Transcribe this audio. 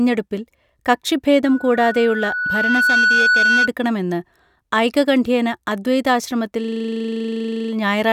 തെരഞ്ഞെടുപ്പിൽ കക്ഷിഭേദം കൂടാതെയുള്ള ഭരണസമിതിയെ തെരഞ്ഞെടുക്കണമെന്ന് ഐകകണ്ഠ്യേന അദ്വൈതാശ്രമത്തിൽ ഞായറാഴ്ച്ച